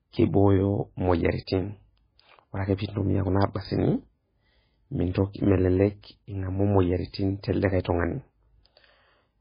kibooyo muyiaritin. Wore ake pee intumiyia kuna ardasini, mintoki, melelek ingamu imoyiaritin telikae tungani.